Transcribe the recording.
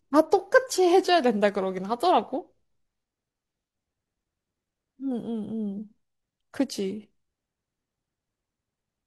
다 똑같이 해줘야 된다 그러긴 하더라고. 응, 응, 응. 그지.